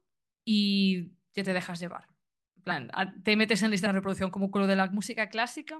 y ya te dejas llevar. En plan, a- te metes en listas de reproducción como con lo de la música clásica,